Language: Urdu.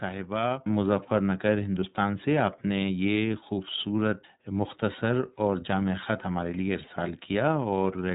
صاحبہ مظفر نگر ہندوستان سے آپ نے یہ خوبصورت مختصر اور جامع خط ہمارے لیے ارسال کیا اور